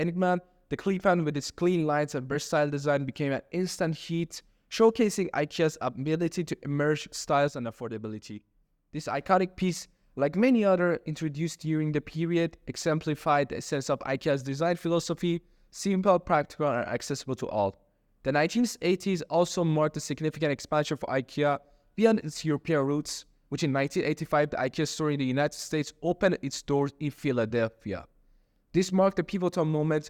Engman. The Klippan, with its clean lines and versatile design, became an instant hit, showcasing IKEA's ability to merge styles and affordability. This iconic piece, like many other introduced during the period, exemplified a sense of IKEA's design philosophy, simple, practical, and accessible to all. The 1980s also marked a significant expansion for IKEA beyond its European roots, which in 1985, the IKEA store in the United States opened its doors in Philadelphia. This marked a pivotal moment